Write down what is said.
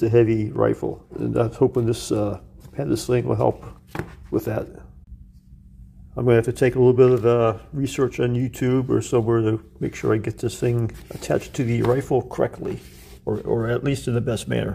a heavy rifle, and I was hoping this uh, padded sling will help with that. I'm going to have to take a little bit of uh, research on YouTube or somewhere to make sure I get this thing attached to the rifle correctly, or, or at least in the best manner.